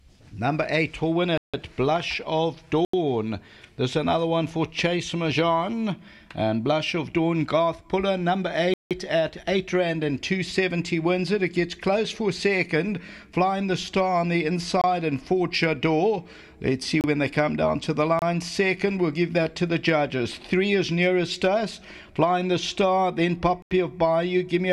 Number eight to win it, Blush of Dawn. There's another one for Chase Maujean and Blush of Dawn Garth Puller. Number eight at eight rand and two seventy wins it. It gets close for a second. Flying the Star on the inside and Ford Chador. Let's see when they come down to the line. Second, we'll give that to the judges. Three is nearest us. Flying the Star, then Poppy of Bayou. Give me